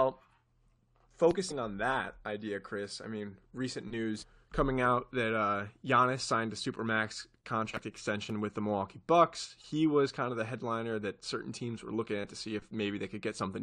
it. Well, focusing on that idea, Chris, I mean, recent news coming out that uh, Giannis signed a supermax contract extension with the Milwaukee Bucks. He was kind of the headliner that certain teams were looking at to see if maybe they could get something